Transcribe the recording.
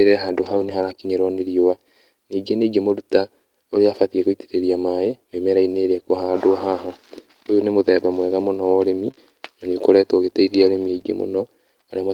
handũ hau nĩharakinyĩrwo nĩ riũa. Ningĩ nĩ-ingĩmũruta ũrĩa abataire gũitĩrĩrĩa maĩ mĩmera-inĩ ĩrĩa ĩkũhandwo haha. Ũyũ nĩ mũthemba mwega mũno wa ũrĩmi, na nĩũkoretwo ũgĩteithia arĩmi aingĩ mũno, arĩa